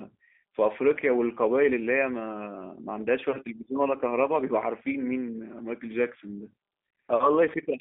في افريقيا والقبائل اللي هي ما ما عندهاش ولا تلفزيون ولا كهرباء بيبقوا عارفين مين مايكل جاكسون ده اه والله فكرة